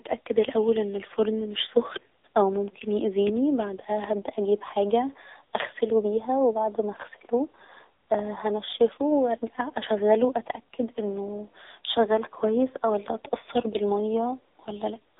هتأكد الأول ان الفرن مش سخن او ممكن يأذيني بعدها هبدأ اجيب حاجة اغسله بيها و بعد ما اغسله هنشفه و ارجع اشغله اتأكد انه شغال كويس ولا اتأثر بالمياه ولا لا